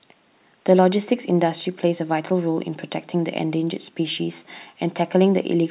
the logistics industry plays a vital role in protecting the endangered species and tackling the illegal